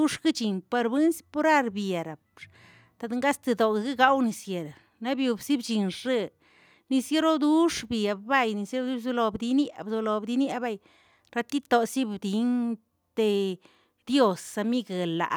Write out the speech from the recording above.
xkuchin parens purar dierapx, todengastedaw gawnisyedeꞌ nebyonshibchinx nisieroꞌ dux niebbay nisierolob dini lobdinibay ratitosibdi mte yoz sanmiglelaꞌa,